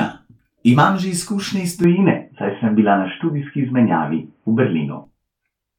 'Imam že izkušnje iz tujine, saj sem bila na študijski izmenjavi v Berlinu.